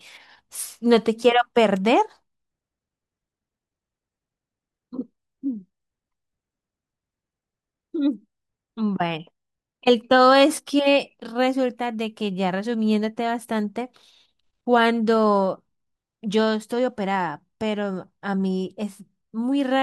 s- no te quiero perder. Bueno, el todo es que resulta de que ya resumiéndote bastante, cuando Yo estoy operada, pero a mí es muy raro